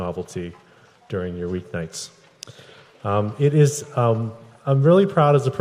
novelty during your weeknights. Um, it is, um, I'm really proud as a